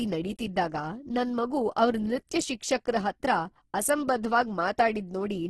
ನಡೀತಿದ್ದಾಗ ನನ್ಮಗು ಅವ್ರ್ ನೃತ್ಯ ಶಿಕ್ಷಕ್ರ ಹತ್ರ ಅಸಂಬದ್ಧವಾಗ್ ಮಾತಾಡಿದ್ನೋಡಿ